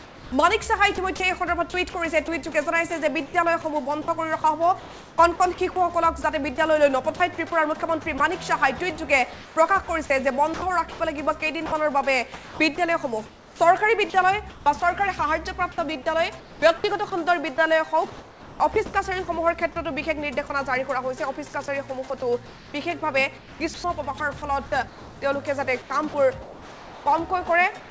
মানিক সাহা ইতিমধ্যে এই সন্দৰ্ভত টুইট কৰিছে টুইটযোগে জনাইছে যে বিদ্যালয়সমূহ বন্ধ কৰি ৰখা হ'ব কণ কণ শিশুসকলক যাতে বিদ্যালয়লৈ নপঠায় ত্ৰিপুৰাৰ মুখ্যমন্ত্ৰী মানিক চাহাই টুইটযোগে প্ৰকাশ কৰিছে যে বন্ধ ৰাখিব লাগিব কেইদিনমানৰ বাবে বিদ্যালয়সমূহ চৰকাৰী বিদ্যালয় বা চৰকাৰী সাহায্যপ্ৰাপ্ত বিদ্যালয় ব্যক্তিগত খণ্ডৰ বিদ্যালয় হওক অফিচ কাছাৰীসমূহৰ ক্ষেত্ৰতো বিশেষ নিৰ্দেশনা জাৰি কৰা হৈছে অফিচ কাছাৰীসমূহতো বিশেষভাৱে গ্ৰীষ্ম প্ৰৱাহৰ ফলত তেওঁলোকে যাতে কামবোৰ কমকৈ কৰে